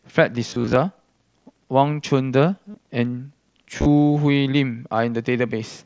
Fred De Souza Wang Chunde and Choo Hwee Lim are in the database